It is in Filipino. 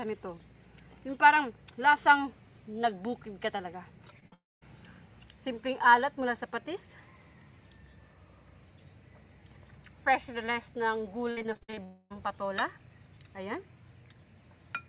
nito. Yung parang lasang nagbukid ka talaga. Simpleng alat mula sa patis. Fresh release ng gulay na flavor ng patola. Ayan.